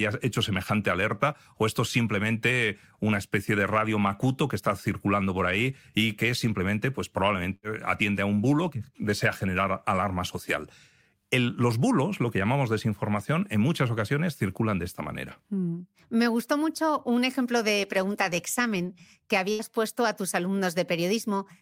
haya hecho semejante alerta? ¿O esto es simplemente una especie de radio macuto que está circulando por ahí y que simplemente, pues probablemente atiende a un bulo que desea generar alarma social? los bulos, lo que llamamos desinformación, en muchas ocasiones circulan de esta manera. Mm. Me gustó mucho un ejemplo de pregunta de examen que habías puesto a tus alumnos de periodismo